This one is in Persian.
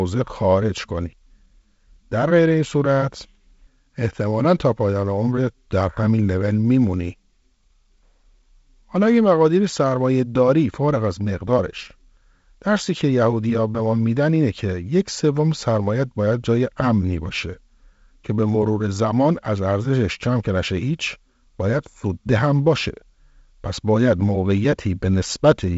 موضع خارج کنی. در غیر این صورت احتمالا تا پایان عمرت در همین لول میمونی. حالا یه مقادیر سرمایه داری فارغ از مقدارش درسی که یهودی به ما میدن اینه که یک سوم سرمایت باید جای امنی باشه که به مرور زمان از ارزشش کم که نشه هیچ باید سوده هم باشه پس باید موقعیتی به نسبت